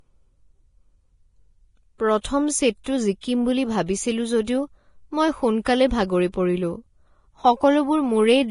প্ৰথম ছেটটো জিকিম বুলি ভাবিছিলোঁ যদিও মই সোনকালে ভাগৰি পৰিলোঁ। সকলোবোৰ মোৰেই